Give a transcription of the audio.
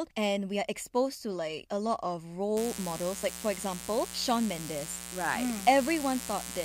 and we are exposed to like a lot of role models. Like for example, Shawn Mendes. Right. Mm. Everyone thought